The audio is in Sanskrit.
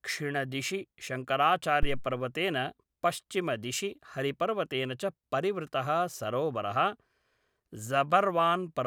दक्षिणदिशि शङ्कराचार्यपर्वतेन पश्चिमदिशि हरिपर्वतेन च परिवृतः सरोवरः ज़बर्वान्पर्वतानां